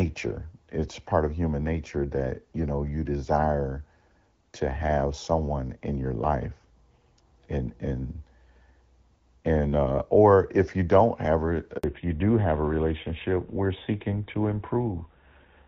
nature. It's part of human nature that, you know, you desire to have someone in your life and and and uh, or if you don't have a, if you do have a relationship we're seeking to improve